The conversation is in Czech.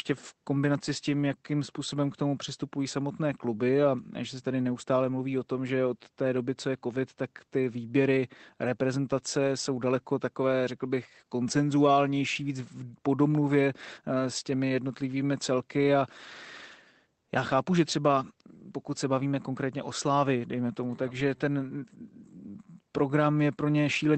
ještě v kombinaci s tím, jakým způsobem k tomu přistupují samotné kluby a že se tady neustále mluví o tom, že od té doby, co je covid, tak ty výběry reprezentace jsou daleko takové, řekl bych, koncenzuálnější, víc v podomluvě eh, s těmi jednotlivými celky a já chápu, že třeba pokud se bavíme konkrétně o Slávy, dejme tomu, takže ten program je pro ně šíleně